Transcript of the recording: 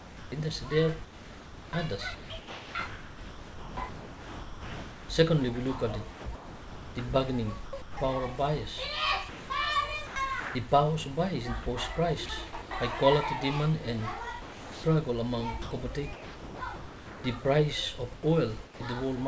industry, there are others. Secondly, we look at the bargaining power of buyers. The power supply is imposed price, high quality demand and struggle among competitor. The price of oil in the world